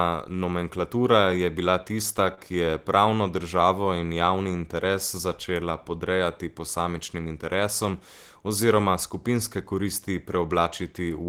nomenklatura je bila tista, ki je pravno državo in javni interes začela podrejati posamičnim interesom oziroma skupinske koristi preoblačiti